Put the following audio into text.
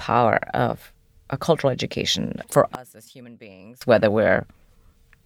power of a cultural education for us as human beings, whether we're